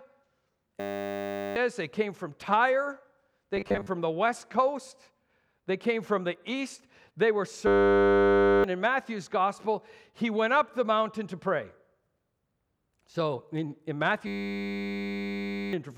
says they came from Tyre, they came from the west coast, they came from the east. They were surrounding and in Matthew's gospel, he went up the mountain to pray. So in, in Matthew's